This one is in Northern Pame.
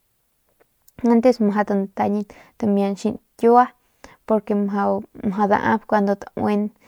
antes mjau tantañin tamianchin kiua porque mjau daap kuandu tauin